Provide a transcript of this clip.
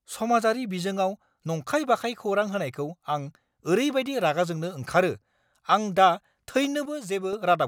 समाजारि बिजोंआव नंखाय-बाखाय खौरां होनायखौ आं ओरैबायदि रागाजोंनो ओंखारो, आं दा थैनोबो जेबो